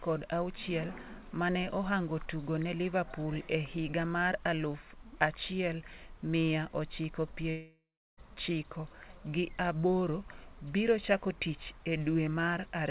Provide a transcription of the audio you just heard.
kod auchiel, mane ohango tugo ne Liverpool e higa mar aluf achiel mia ochiko piero chiko gi aboro, biro chako tich e dwe mar